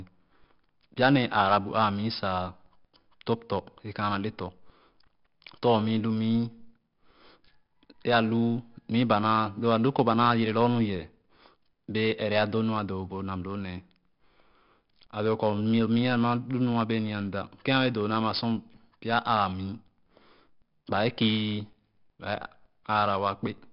pya nee aarabu aa mìì lu mìì sa tòp tɔ̃ e kaana le tɔ̃ tor-miì lu mìì e alu mìì ba lo alu kor ba naa yere logor nu yeeh bee ɛrɛ adonu adoo bu nam loo nee a doo kor lo mìì ama alunu a beze nia mda kèn a wɛɛ doo naa ama sor pya aa mìì ba kìì ba awra wa kpé